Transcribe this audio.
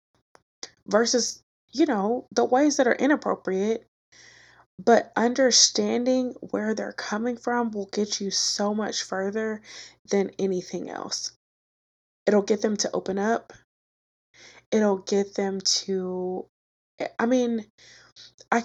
versus, you know, the ways that are inappropriate. But understanding where they're coming from will get you so much further than anything else. It'll get them to open up. It'll get them to, eh, I mean, I